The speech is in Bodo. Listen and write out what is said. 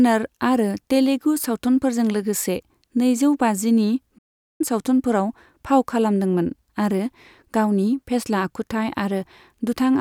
कन्नड़ आरो तेलुगु सावथुनफोरजों लोगोसे नैजौ बाजिनि सावथुनफोराव फाव खालामदोंमोन आरो गावनि फेस्ला आखुथाय आरो दुथां